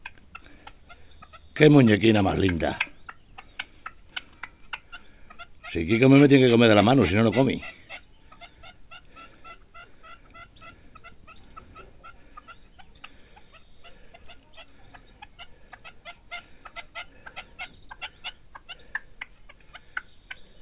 Qué muñequina más linda. Si quiero me tiene que comer de la mano, si no, no come.